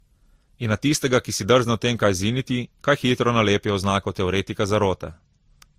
In na tistega, ki si drzne o tem kaj ziniti, kaj hitro nalepijo oznako teoretika zarote.